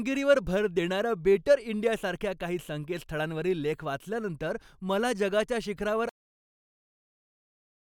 कामगिरीवर भर देणाऱ्या 'बेटर इंडिया' सारख्या काही संकेतस्थळांवरील लेख वाचल्यानंतर मला जगाच्या शिखरावर व्यक्ती